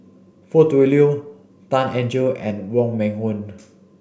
Foo Tui Liew Tan Eng Joo and Wong Meng Voon